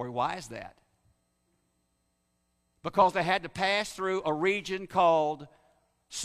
Why is that? Because they had to pass through a region called